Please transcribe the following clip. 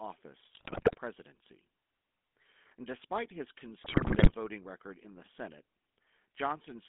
office of the presidency. And despite his conservative voting record in the Senate, Johnson